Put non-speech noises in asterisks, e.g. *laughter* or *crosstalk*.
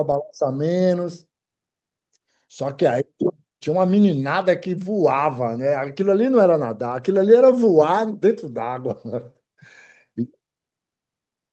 balança menos. Só que aí tinha uma meninada que voava, né? Aquilo ali não era nadar, aquilo ali era voar dentro d'água. *laughs*